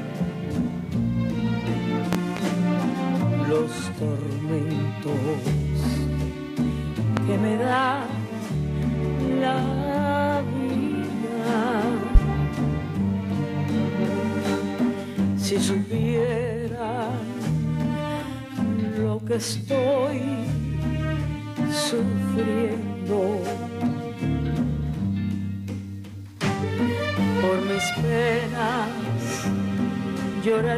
los tormentos que me da si supiera lo que estoy sufriendo por mis penas,